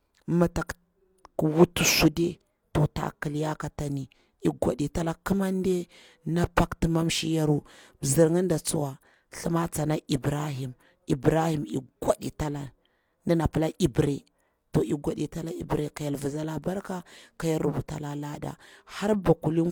mi tak wati su dai to ta kilayari kata ndi ik gwadita ala kimande na pakti momshir yaru, nizir nginda tsuwa thlima tsana ibrahim, ibrahim ik gwadita hari ndana pille ibrai to ik gwaditalari, ik gwaditi da ibrai ka hyel vitsala barka, ka hyel rubuta la lada, har ba kulin